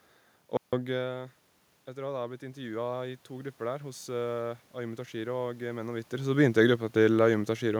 Og etter å ha da blitt intervjua i to grupper der, hos Ayumu Tashiro og G Menno Witter, så begynte jeg i gruppa til Ayumu Tashiro.